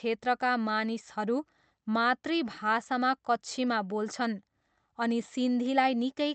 क्षेत्रका मानिसहरू मातृभाषामा कच्छीमा बोल्छन्, अनि सिन्धीलाई निकै